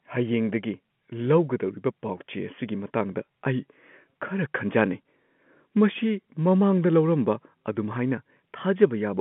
ꯍꯌꯦꯡꯗꯒꯤ ꯂꯧꯒꯗꯧꯔꯤꯕ ꯄꯥꯎ-ꯆꯦ ꯑꯁꯤꯒꯤ ꯃꯇꯥꯡꯗ ꯑꯩ ꯈꯔ ꯈꯟꯖꯥꯟꯅꯩ ꯫ ꯃꯁꯤ ꯃꯃꯥꯡꯗ ꯂꯧꯔꯝꯕ ꯑꯗꯨꯝꯍꯥꯏꯅ ꯊꯥꯖꯕ ꯌꯥꯕ